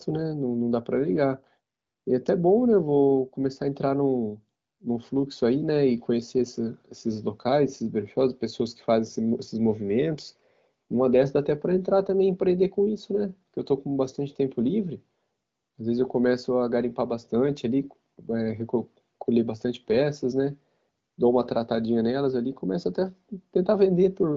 né? Não, não dá pra negar. E é até bom, né? Eu vou começar a entrar num, num fluxo aí, né? E conhecer esse- esses locais, esses brechós, pessoas que fazem esse mo- esses movimentos. Numa dessas dá até pra entrar também e empreender com isso, né? Porque eu tô com bastante tempo livre. Às vezes eu começo a garimpar bastante ali, é, recolher bastante peças, né? dou uma tratadinha nelas ali, começo até a tentar vender por,